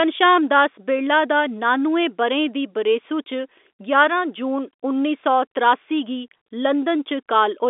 घनश्याम दास बिड़ला दा नानुएं ब'रें दी बरेसू च ञारां जून उन्नी सौ त्रासी गी लंदन च काल